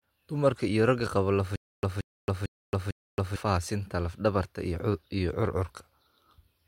Dumarka iyo ragga qaba lafo-jileecu lafaha sinta, lafdhabarta, iyo curcurka.